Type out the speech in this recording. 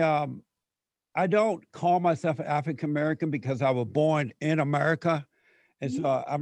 um, I don't call myself African American because I was born in America, and mm-hmm. so I'm